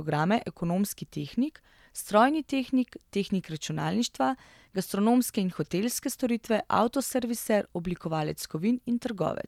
programe ekonomski tehnik, strojni tehnik, tehnik računalništva, gastronomske in hotelske storitve, avtoserviser, oblikovalec kovin in trgovec.